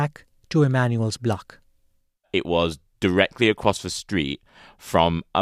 back to Emmanuel's block. It was directly across the street from a